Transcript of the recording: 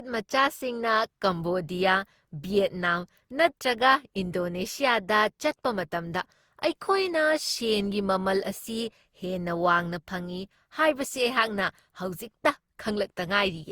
ꯃꯆꯥꯁꯤꯡꯅ Cambodia, Vietnam ꯅꯠꯇ꯭ꯔꯒ ꯏꯟꯗꯣꯅꯦꯁ꯭ꯌꯥꯗ ꯆꯠꯄ ꯃꯇꯝꯗ ꯑꯩꯈꯣꯏꯅ ꯁꯦꯟꯒꯤ ꯃꯃꯜ ꯑꯁꯤ ꯍꯦꯟꯅ ꯋꯥꯡꯅ ꯐꯪꯢ ꯍꯥꯏꯕꯁꯤ ꯑꯩꯍꯥꯛꯅ ꯍꯧꯖꯤꯛꯇ ꯈꯪꯂꯛꯇ ꯉꯥꯏꯔꯤꯌꯦ